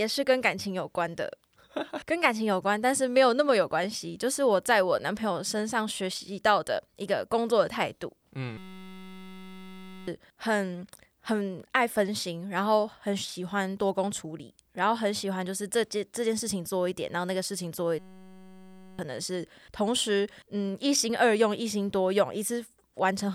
是跟感情有关的，跟感情有关，但是没有那么有关系，就是我在我男朋友身上学习到的一个工作的态度。嗯，是很。很爱分心，然后很喜欢多工处理，然后很喜欢就是这件这件事情做一点，然后那个事情做一可能是同时，嗯，一心二用，一心多用，一次完成